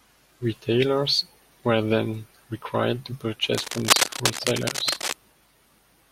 Retailers were then required to purchase from the wholesalers.